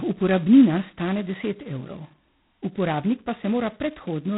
uporabnina stane deset evrov, uporabnik pa se mora predhodno